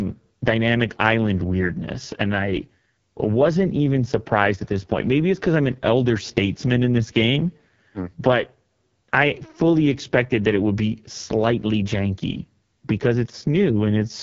dynamic island weirdness, and I wasn't even surprised at this point. Maybe it's because I'm an elder statesman in this game, mm. but I fully expected that it would be slightly janky because it's new and it's